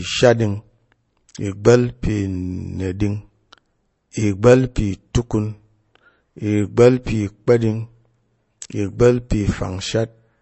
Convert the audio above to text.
shatɗing, igba̱l pi neɗing, igba̱l pi tukun, igba̱l pi kpa̱ɗing, igba̱l pi fangshat,